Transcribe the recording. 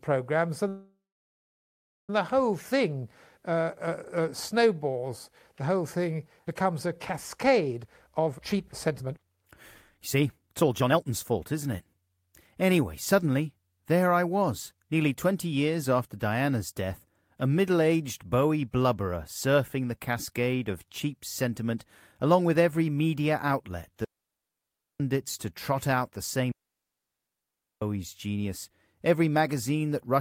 programs, and the whole thing uh, uh, uh, snowballs. The whole thing becomes a cascade of cheap sentiment. You see, it's all John Elton's fault, isn't it? Anyway, suddenly, there I was, nearly 20 years after Diana's death, a middle aged Bowie blubberer surfing the cascade of cheap sentiment along with every media outlet that pundits to trot out the same Bowie's genius, every magazine that